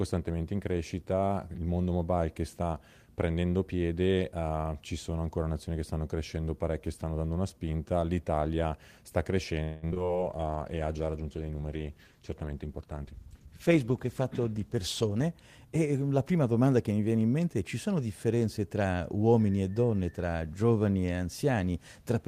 costantemente in crescita, il mondo mobile che sta prendendo piede, uh, ci sono ancora nazioni che stanno crescendo parecchie, stanno dando una spinta, l'Italia sta crescendo uh, e ha già raggiunto dei numeri certamente importanti. Facebook è fatto di persone e eh, la prima domanda che mi viene in mente è ci sono differenze tra uomini e donne, tra giovani e anziani, tra